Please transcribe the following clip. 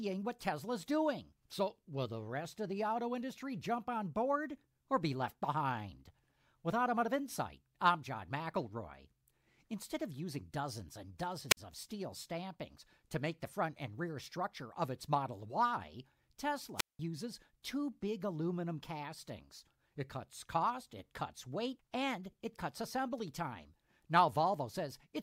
what Tesla's doing. So, will the rest of the auto industry jump on board or be left behind? With Automotive Insight, I'm John McElroy. Instead of using dozens and dozens of steel stampings to make the front and rear structure of its Model Y, Tesla uses two big aluminum castings. It cuts cost, it cuts weight, and it cuts assembly time. Now, Volvo says it's